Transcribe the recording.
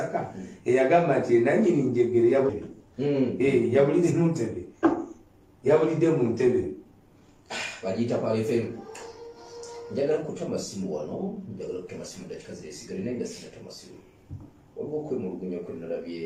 masaka hmm. eyagamba nti enanyini njegere hmm. eh, yabulidde ntebe yabulidde mu ntebe yabulidde mu ntebe bagiyita pafm njagala kuta masimu wano njagala kuta masimu dakika zesigale naye nga sinata masimu waliwo okwemulugunya kwe nalabye